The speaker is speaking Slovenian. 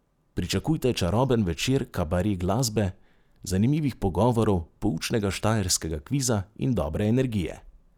Pričakujte čaroben večer kabare glasbe, zanimivih pogovorov, poučnega Štajerskega kviza in dobre energije.